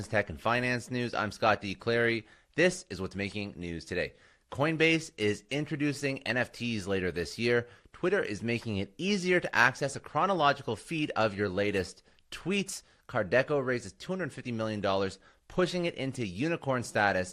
Tech and Finance News. I'm Scott D. Clary. This is what's making news today. Coinbase is introducing NFTs later this year. Twitter is making it easier to access a chronological feed of your latest tweets. CarDekho raises $250 million, pushing it into unicorn status,